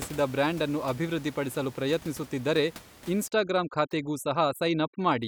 Brand ಅನ್ನು ಅಭಿವೃದ್ಧಿಪಡಿಸಲು ಪ್ರಯತ್ನಿಸುತ್ತಿದ್ದರೆ, ಇನ್ಸ್ಟಾಗ್ರಾಮ್ ಖಾತೆಗೂ ಸಹ ಸೈನ್ ಅಪ್ ಮಾಡಿ.